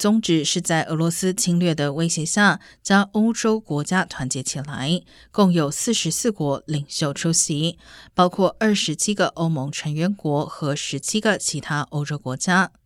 宗旨是在俄罗斯侵略的威胁下，将欧洲国家团结起来。共有四十四国领袖出席，包括二十七个欧盟成员国和十七个其他欧洲国家。